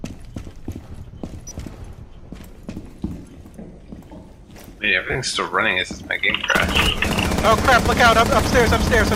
Yeah, everything's still running. It's just my game crashed. Oh crap! Look out! Up, upstairs! Upstairs!